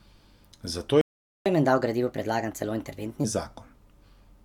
Zato je menda v gradivu predlagan celo interventni zakon.